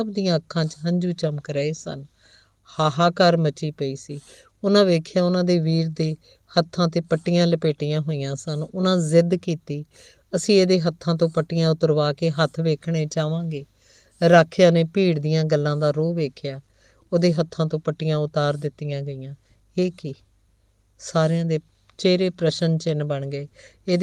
ਦੀਆਂ ਅੱਖਾਂ 'ਚ ਹੰਝੂ ਚਮਕ ਰਹੇ ਸਨ ਹਾਹਾਕਾਰ ਮਚੀ ਪਈ ਸੀ ਉਹਨਾਂ ਵੇਖਿਆ ਉਹਨਾਂ ਦੇ ਵੀਰ ਦੇ ਹੱਥਾਂ ਤੇ ਪੱਟੀਆਂ ਲਪੇਟੀਆਂ ਹੋਈਆਂ ਸਨ ਉਹਨਾਂ ਜ਼ਿੱਦ ਕੀਤੀ ਅਸੀਂ ਇਹਦੇ ਹੱਥਾਂ ਤੋਂ ਪੱਟੀਆਂ ਉਤਰਵਾ ਕੇ ਹੱਥ ਵੇਖਣੇ ਚਾਹਾਂਗੇ ਰਾਖਿਆ ਨੇ ਭੀੜ ਦੀਆਂ ਗੱਲਾਂ ਦਾ ਰੋਹ ਵੇਖਿਆ ਉਹਦੇ ਹੱਥਾਂ ਤੋਂ ਪੱਟੀਆਂ ਉਤਾਰ ਦਿੱਤੀਆਂ ਗਈਆਂ ਇਹ ਕੀ ਸਾਰਿਆਂ ਦੇ ਚਿਹਰੇ ਪ੍ਰਸ਼ਨ ਚਿੰਨ ਬਣ ਗਏ ਇਹਦੇ